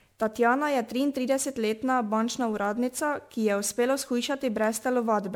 Tatjana je triintridesetletna bančna uradnica, ki ji je uspelo shujšati brez telovadbe!